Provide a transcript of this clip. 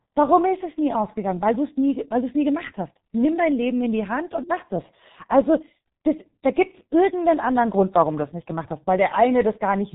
Warum ist es nie ausgegangen? Weil du es nie, weil du es nie gemacht hast. Nimm dein Leben in die Hand und mach das. Also, das, da gibt es irgendeinen anderen Grund, warum du das nicht gemacht hast. Weil der eine das gar nicht